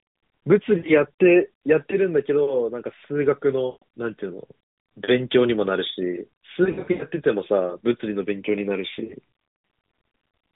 物理やって、やってるんだけど、なんか数学の、なんていうの、勉強にもなるし、数学やっててもさ、物理の勉強になるし、